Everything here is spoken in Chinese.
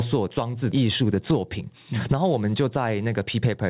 塑、装置艺术的作品，然后我们就在那个 P Paper